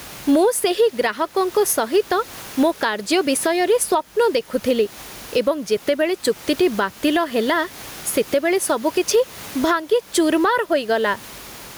ମୁଁ ସେହି ଗ୍ରାହକଙ୍କ ସହିତ ମୋ କାର୍ଯ୍ୟ ବିଷୟରେ ସ୍ୱପ୍ନ ଦେଖୁଥିଲି ଏବଂ ଯେତେବେଳେ ଚୁକ୍ତିଟି ବାତିଲ ହେଲା, ସେତେବେଳେ ସବୁକିଛି ଭାଙ୍ଗି ଚୁର୍ମାର୍ ହୋଇଗଲା